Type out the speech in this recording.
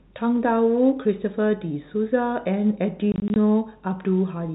Tang DA Wu Christopher De Souza and Eddino Abdul Hadi